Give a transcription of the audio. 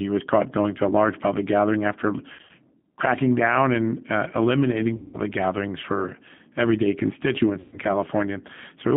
He was caught going to a large public gathering after cracking down and uh, eliminating public gatherings for everyday constituents California. So we